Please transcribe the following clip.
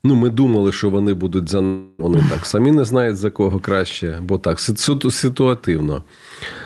ну, ми думали, що вони будуть за вони так самі не знають за кого краще, бо так, ситуативно.